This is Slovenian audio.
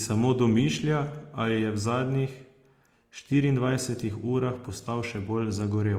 samo domišlja ali je v zadnjih štiriindvajsetih urah postal še bolj zagorel?